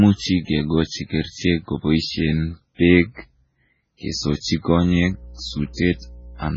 kimuchi kigochi kerichek keboisien beek, kisoochi konyek, suteet